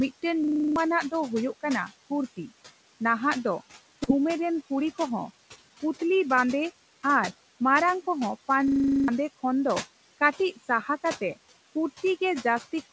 ᱢᱤᱫᱴᱟᱝ ᱧᱩᱢᱟᱱᱟᱜ ᱫᱚ ᱦᱩᱭᱩᱜ ᱠᱟᱱᱟ ᱠᱩᱨᱛᱤ᱾ ᱱᱟᱦᱟᱜ ᱫᱚ ᱩᱢᱮᱨ ᱨᱮᱱ ᱠᱩᱲᱤ ᱠᱚᱦᱚᱸ ᱯᱩᱛᱞᱤ ᱵᱟᱸᱫᱮ ᱟᱨ ᱢᱟᱨᱟᱝ ᱠᱚᱦᱚᱸ ᱯᱟᱧᱪᱤ ᱵᱟᱸᱫᱮ ᱠᱷᱚᱱ ᱫᱚ ᱠᱟᱹᱴᱤᱡ ᱥᱟᱦᱟ ᱠᱟᱛᱮ ᱠᱩᱨᱛᱤ ᱜᱮ ᱡᱟᱥᱛᱤ